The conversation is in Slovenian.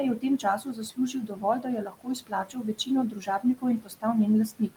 je v tem času zaslužil dovolj, da je lahko izplačal večino družabnikov in postal njen lastnik.